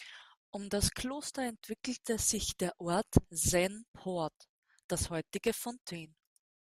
Um das Kloster entwickelte sich der Ort „Seine-Port“, das heutige Fontaine.